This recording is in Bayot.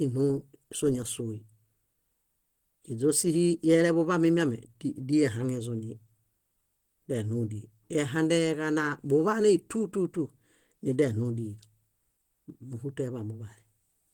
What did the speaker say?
sóñasoo. Íźosihi ileḃuḃami miame, díi ehaŋezuni, deɭũu díi. Ehandeeġanaa ḃuḃanei tú, tú, tú nideɭũu díi, móhuto eḃaan muḃale.